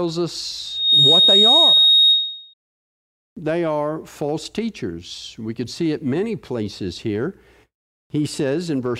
us what they are. They are false teachers. We could see it many places here. He says in verse